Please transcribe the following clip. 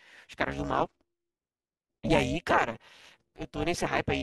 os caras do mal. E aí, cara, eu tô nesse hype aí.